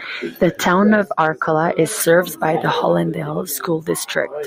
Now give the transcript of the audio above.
The Town of Arcola is served by the Hollandale School District.